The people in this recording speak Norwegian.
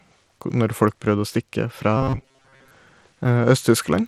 kod Når folk prøvde å stikke fra Øst-Tyskland.